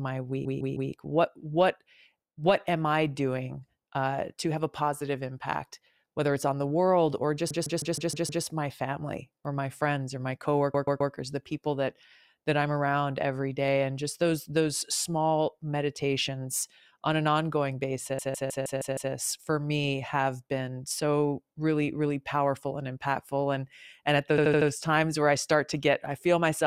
my week? What what what am I doing uh, to have a positive impact? whether it's on the world or just my family or my friends or my coworkers, the people that that I'm around every day and just those those small meditations on an ongoing basis for me have been so really really powerful and impactful and and at those times where I start to get I feel myself